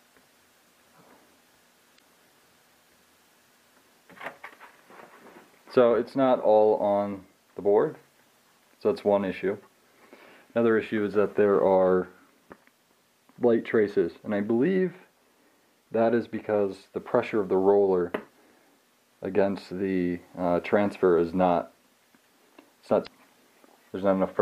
So it's not all on the board. So that's one issue. Another issue is that there are light traces. And I believe that is because the pressure of the roller against the uh, transfer is not, it's not There's not enough